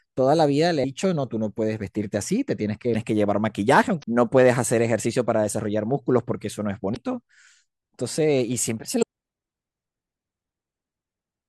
toda la vida le dicho, no, tú no puedes vestirte así, te tienes que tienes que llevar maquillaje, aunque no puedes hacer ejercicio para desarrollar músculos porque eso no es bonito. Entonces, y siempre se